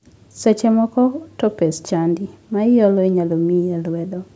Seche moko to pes chadi ma iholo inyalo miyi e lwedo.